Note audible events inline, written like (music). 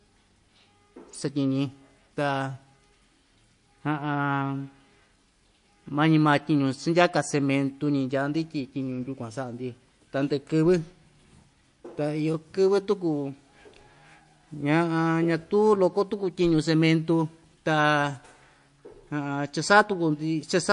satyiñi ta (hesitation) mañi ma tyiñu chindyaka cementu‑ñi ndyaa‑ndi tyi tyiñu ndyukuan sa'a‑ndi tandɨ'ɨ kɨvɨ ta iyo kɨvɨ tuku (hesitation) ñatu loko tuku tyiñu cementu ta (hesitation) cha‑sa'a tuku‑ndi